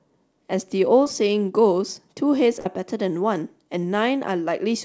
as the old saying goes two heads are better than one and nine are likely